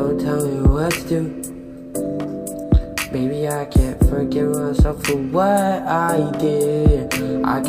don't tell me what to do. Maybe I can't forgive myself for what I did. I